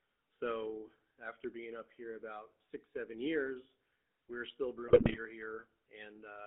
So after being up here about six, seven years, we were still brewing beer here. And uh,